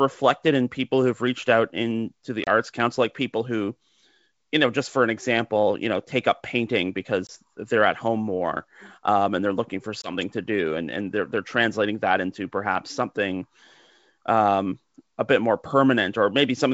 reflected in people who've reached out into the Arts Council, like people who, you know, just for an example, you know, take up painting because they're at home more um, and they're looking for something to do, and and they're they're translating that into perhaps something um, a bit more permanent or maybe something